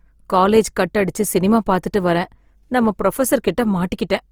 College cut அடிச்சு, cinema பாத்துட்டு வரேன், நம்ம ப்ரொஃபசர் கிட்ட மாட்டிகிட்டேன்.